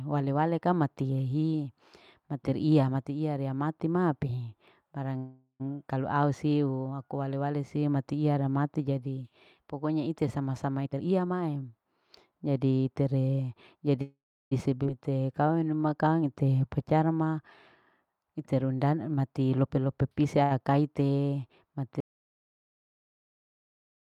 wale. wale kang matie hii mater iya mati iya rea mati mape barang kalu au siu ako wale. wale siu mati iya ramati jadi pokonya ite sama. sama iter iya mae jadi itere jadi sebelum ite kawin numa kang ite pacaran ma ite rundana mati lope. lope pisi akaite materi